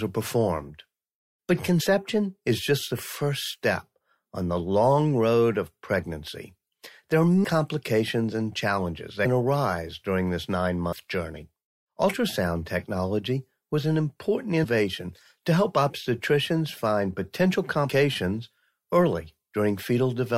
are performed. But conception is just the first step on the long road of pregnancy. There are many complications and challenges that can arise during this nine month journey. Ultrasound technology was an important innovation to help obstetricians find potential complications early during fetal